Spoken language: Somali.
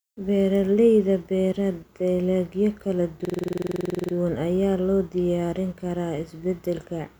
Beeraleyda beera dalagyo kala duwan ayaa loo diyaarin karaa isbedelka